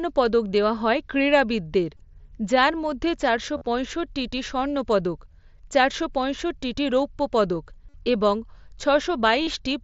পদক দেওয়া হয় ক্রীড়াবিদদের, যার মধ্যে চারশো পয়ষট্টিটি স্বর্ণ পদক, চারশো পয়ষট্টিটি রৌপ্য পদক এবং ছশো বাইশটি